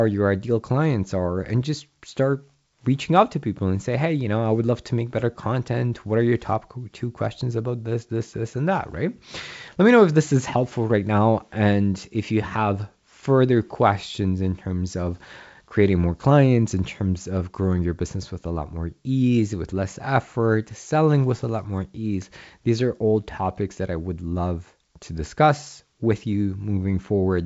your ideal clients are, and just start reaching out to people and say, hey, you know, I would love to make better content. What are your top two questions about this, this, this, and that, right? Let me know if this is helpful right now and if you have further questions in terms of creating more clients, in terms of growing your business with a lot more ease, with less effort, selling with a lot more ease. These are all topics that I would love to discuss with you moving forward